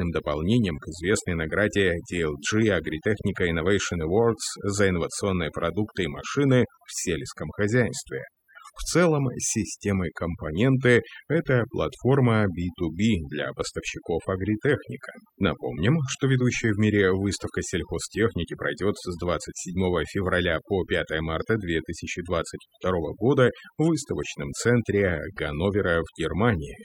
дополнением к известной награде DLG Agritechnica Innovation Awards за инновационные продукты и машины в сельском хозяйстве. В целом, системы и компоненты – это платформа B2B для поставщиков агритехника. Напомним, что ведущая в мире выставка сельхозтехники пройдет с 27 февраля по 5 марта 2022 года в выставочном центре Ганновера в Германии.